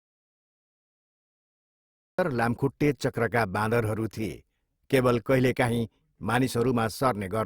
बाँदर लामखुट्टे चक्रका बाँदरहरू थिए, केवल कहिलेकाहींँ मानिसहरूमा सर्ने